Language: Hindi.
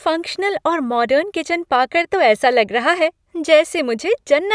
फंक्शनल और मॉर्डन किचन पाकर तो ऐसा लग रहा है जैसे मुझे जन्नत